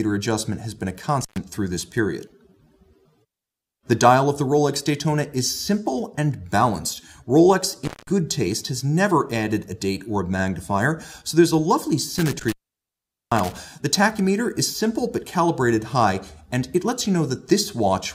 adjustment has been a constant through this period. The dial of the Rolex Daytona is simple and balanced. Rolex, good taste, has never added a date or a magnifier, so there's a lovely symmetry The tachymeter is simple but calibrated high, and it lets you know that this watch